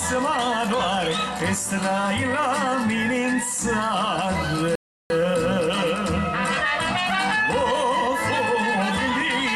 să mă anoare Israel la mine în țară Of, of,